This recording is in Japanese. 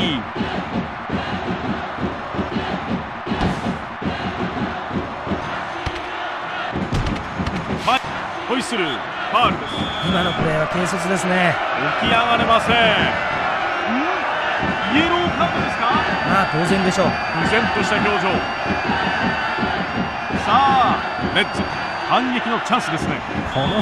ホイッスルファールです今のプレーは軽率ですね起き上がれませんイエローカードですかまあ当然でしょう不然とした表情さあレッツ反撃のチャンスですねこの